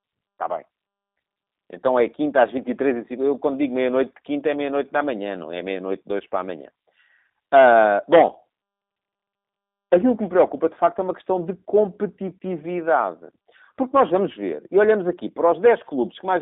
está bem. Então é quinta às 23h50. Eu quando digo meia-noite de quinta é meia-noite da manhã, não é, é meia-noite dois para amanhã. Uh, ah, bom, aquilo que me preocupa de facto é uma questão de competitividade. Porque nós vamos ver, e olhamos aqui para os 10 clubes que mais